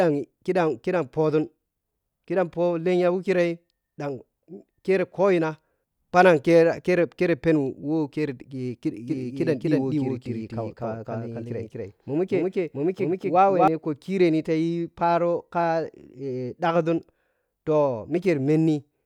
kiɗam kiɗam kiɗam phoȝun khiɗam photenya mikirei ɗan kire khoyi na phoning kire kere pheni we ki khiɗam ɗhi wo kita yi ka ka lenja kirei mo mike ma mike wawɛni ka ɗhagȝua toh mike ri menni